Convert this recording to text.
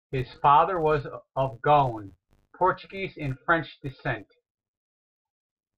His father was of Goan, Portuguese and French descent.